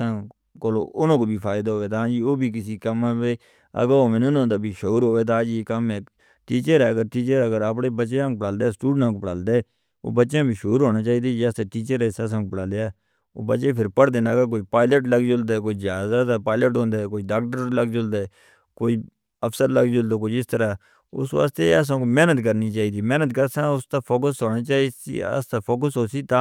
کولو انہوں کو بھی فائدہ ہوئے تے وہ بھی کسی کاماں ہوئے۔ اگر وہ میں انہوں دا بھی شعور ہوئے تے آج کام ہے ٹیچر ہے کہ ٹیچر اگر اپنے بچے ہم کال دیتا اسٹوڈنٹ ہم کال دیتا، وہ بچے بھی شعور ہونا چاہی دیئے جیسے ٹیچر ہے۔ اساں ہم کال دیتا وہ بچے پھر پڑھ دینا۔ اگر کوئی پائلٹ لگ جاندہ، کوئی جہازہ دا پائلٹ ہوندہ، کوئی ڈاکٹر لگ جاندہ، کوئی افسار لگ جاندہ، کوئی اس طرح۔ اس وجہ اساں کو محنت کرنی چاہی دیئے۔ محنت کرنا اس تا فوکس ہونا چاہی دیئے۔ اس تا فوکس ہوندی